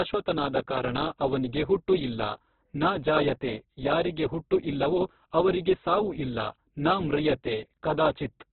ಶಾಶ್ವತನಾದ ಕಾರಣ ಅವನಿಗೆ ಹುಟ್ಟು ಇಲ್ಲ. ನ ಜಾಯತೇ ಯಾರಿಗೆ ಹುಟ್ಟು ಇಲ್ಲವೋ ಅವರಿಗೆ ಸಾವು ಇಲ್ಲ ನ ಮೃಯತೇ ಕದಾಚಿತ್